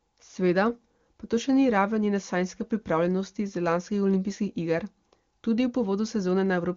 Seveda pa to še ni raven njene sanjske pripravljenosti z lanskih olimpijskih iger, tudi ob uvodu sezone na